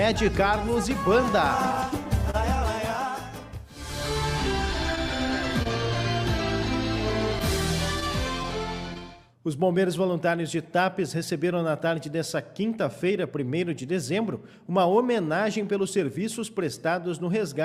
Ed Carlos e Banda. Os bombeiros voluntários de Tapes receberam na tarde desta quinta-feira, 1 de dezembro, uma homenagem pelos serviços prestados no resgate